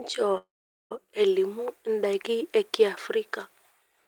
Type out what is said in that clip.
inchoo elimu indaki ee kiafrika